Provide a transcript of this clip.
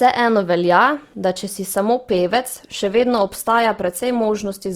Vseeno velja, da če si samo pevec, še vedno obstaja precej možnosti